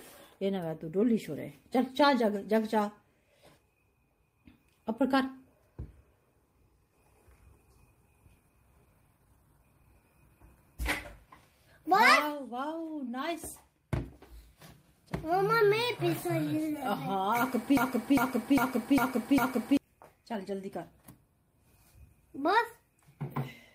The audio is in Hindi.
तू तो डोली छोरे चल चाह जग जग चाह अपर कर चल जल्दी कर